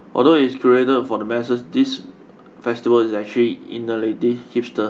although it is curated for the masses this festival is actually innately hipster